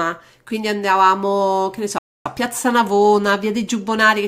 Quindi andavamo, che ne so, a Piazza Navona, via dei Giubbonari, che